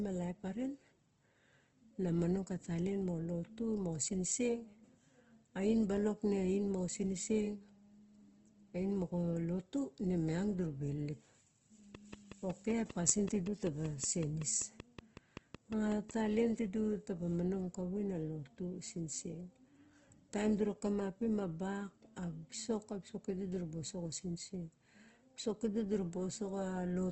a laeparen, ha monong ka tallen moxa lotu, moxa siniseng, are balak meng dagaba elelep. Ok, a pasin tielu taba senis. A talien taba monong. Karuin a lotu, a siniseng taem dura kamapim a bak, a visok kielu diraba bosoxa a